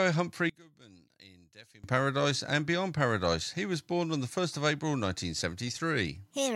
Humphrey Goodman in Death in Paradise and Beyond Paradise. He was born on the 1st of April 1973. Here